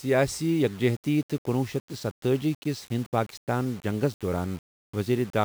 سیاسی یکجہتی تہٕ کنوُہ شیتھ تہٕ ستتأجی کِس ہند پاکستان جنگس دوران وزیر